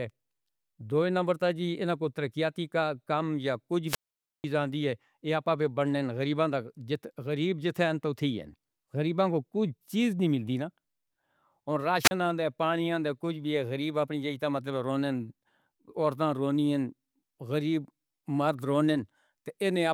دو نمبر تازی اِن ترقیاتی کا کم یا کچھ چیز آندی ہے یا آپا پر بندن۔ غریباں دا جتنا غریب جتنا ہیں۔ تو ہیں غریباں کو کچھ چیز نہیں ملدی نہ۔ راشن کا پانی یا کچھ بھی غریب اپنی جیتا۔ مطلب رَنّݨ عورتاں رونی ہیں۔ غریب مرد۔ رونے نے